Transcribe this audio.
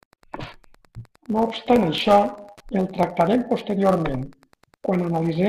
No obstant això, el tractarem posteriorment, quan analitzem